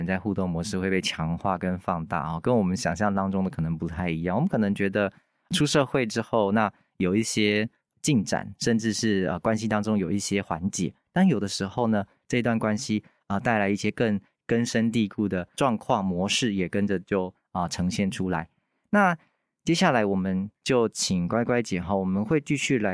人在互动模式会被强化跟放大啊，跟我们想象当中的可能不太一样。我们可能觉得出社会之后，那有一些进展，甚至是呃关系当中有一些缓解，但有的时候呢，这段关系啊带来一些更根深蒂固的状况模式，也跟着就。啊，呈现出来。那接下来我们就请乖乖姐哈，我们会继续来